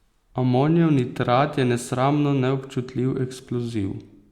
Amonijev nitrat je nesramno neobčutljivi eksploziv.